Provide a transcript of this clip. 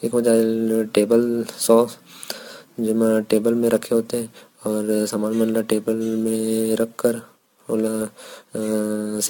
एक होथे table saw जेकर मदद से लोग। मन लकड़ी काट क टेबल